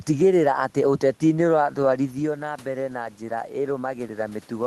gũtigĩrĩra atĩ ũtetĩ nĩwatwarithio na mbere na njĩra ĩrarũmĩrĩra mĩtugo mĩega